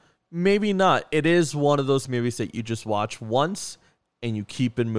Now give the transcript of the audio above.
Maybe not. It is one of those movies that you just watch once and you keep it